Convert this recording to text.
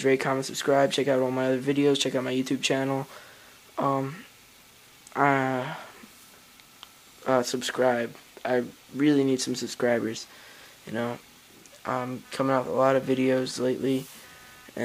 rate, comment, subscribe, check out all my other videos, check out my YouTube channel. Um, uh, uh, subscribe. I really need some subscribers, you know. I'm coming out with a lot of videos lately,